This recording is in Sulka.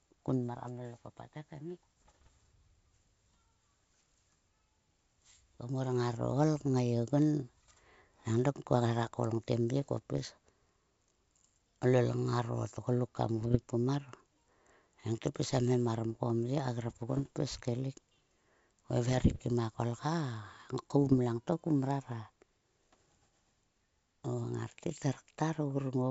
Kun mar kam lol o papat he kaemik komor ngaro ool kngaigun nang dok ko he kou ngte mye, ko pis klol ngaro tgoluk kam veik pum mar. Ngai ngte pis hemhem mar mko mye. Ka grap oguon pis kaelik. Vevher rik kim a kolkha. A koum langto kum mrara. Ko ngar tet ta ktar grung